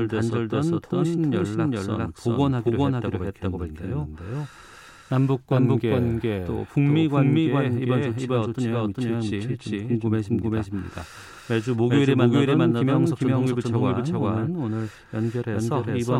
단절됐었던 통신 연락선 복원하기로 했다고 밝혔는데요. 남북 관계 또 북미 관계 이번 조치가 어떤 영향을 미칠지 좀 궁금해집니다. 매주 목요일에 만나던 김영석 전 통일부 차관 오늘 연결해서